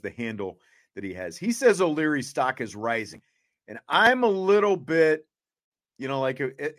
the handle that he has. He says O'Leary's stock is rising. And I'm a little bit, you know, like as